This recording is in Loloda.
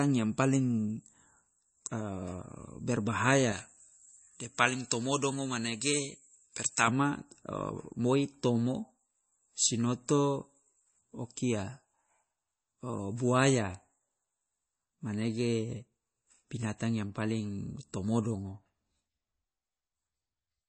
yang paling a berbahaya de paling to modong manege. Pertama, moi tomo, sinoto o kia o buaya, manege binatang yang paling to modongo.